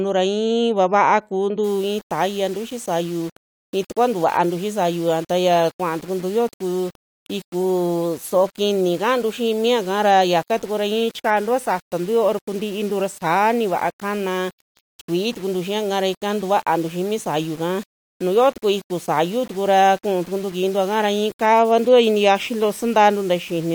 i'i vaava kuntu i'i tayantu xii sayu, i'i takua tuvaantu a taya kuaa tukuntu, yio tuku ikuu so'o kini kaantu xii mi yakara yaka tukura i'i chikantua satantuyo ra kuntiintu ra saa ni va'a kana tikui tukuntu xia kara ika tuvuantu xii mi sayuka, nuu yio tuku ikuu sayuú tuku ra kuu tukuntu kiintuaka ra i'i kavantua ini xiayi loo santantu ntaa xinintu